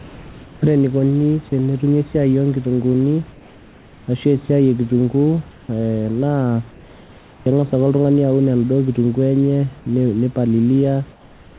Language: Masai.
ore eneikoni tenetumi esiai oonkitunkuuni, ashu esiai ekitunkuu, naa kengas ake oltungani aun enaduoo kitunkuu enye, neipalilia,